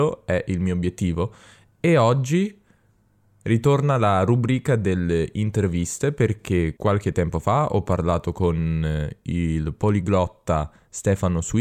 è il mio obiettivo. E oggi ritorna la rubrica delle interviste perché qualche tempo fa ho parlato con eh, il poliglotta Stefano